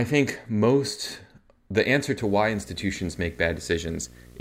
think most the answer to why institutions make bad decisions